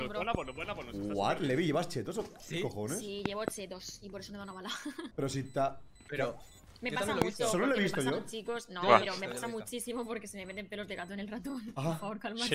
buena bonus, buena bonus. What? ¿Levi llevas chetos o ¿Sí? cojones? Sí, llevo chetos y por eso me da una bala. Pero si está. Pero. Me pasa mucho. ¿Solo lo he visto yo? Chicos, no, pero me pasa muchísimo porque se me meten pelos de gato en el ratón. Ah. Se